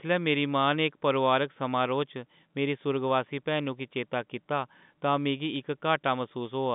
मेरी मां ने इक परोआरिक समारोह् च मेरी सुर्गवासी भैनु गी चेता कीता तां मिगी इक घाट्टा मसूस होआ।